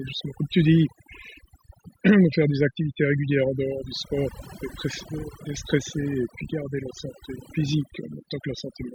justement comme tu dis, de faire des activités régulières en dehors du sport pour se détresser- euh, déstresser et puis garder la santé physique en même temps que la santé